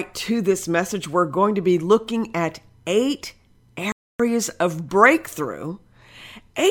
to this message. We're going to be looking at eight areas of breakthrough, eight